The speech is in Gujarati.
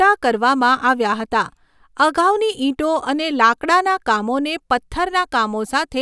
કરવામાં આવ્યા હતા, અગાઉની ઇંટો અને લાકડાના કામોને પથ્થરના કામો સાથે